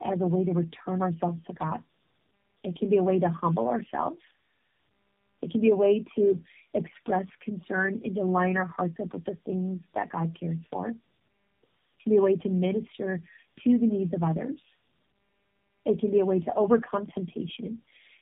as a way to return ourselves to God. It can be a way to humble ourselves. It can be a way to express concern and to line our hearts up with the things that God cares for. It can be a way to minister to the needs of others. It can be a way to overcome temptation